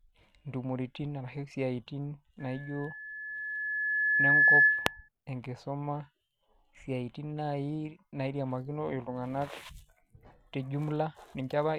intumoritin arashu isiaitin naijo nenkop enkisuma, isiaitin naaji nairiamakino iltung'anak te jumula, ninche taa